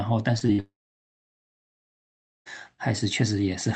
后，但是有还是确实也是